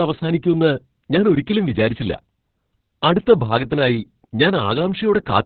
അവസാനിക്കുന്ന് ഞാൻ ഒരിക്കലും വിചാരിച്ചില്ല. അടുത്ത ഭാഗത്തിനായി ഞാൻ ആകാംക്ഷയോടെ